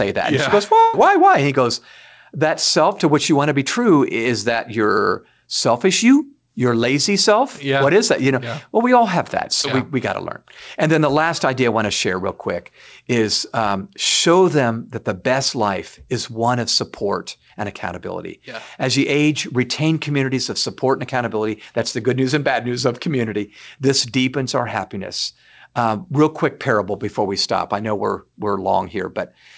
say that. Yeah. And she goes, Why? Why? Why? And he goes, That self to which you want to be true is that your selfish you, your lazy self? Yeah. What is that? You know, yeah. well, we all have that. So yeah. we, we got to learn. And then the last idea I want to share real quick is um, show them that the best life is one of support and accountability. Yeah. As you age, retain communities of support and accountability. That's the good news and bad news of community. This deepens our happiness. Um, real quick parable before we stop. I know we're we're long here, but